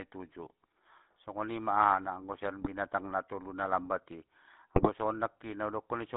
tuju, songonima ahana anggo sian binatang natolu na lambat i, anggo songon nakkin nau dokon i